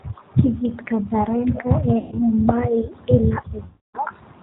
Tikidhka tareenka ee mumbai ilaa